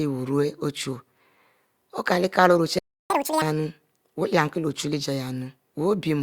yeh wu orue ochu, okiele-kielo chic ari awu ochuieh wu lemkie leeh ochui yahnnu wu obie